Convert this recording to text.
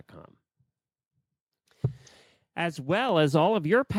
as well as all of your